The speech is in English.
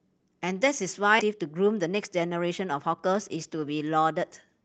and that is why initiative to groom the next generation of hawkers is to be lauded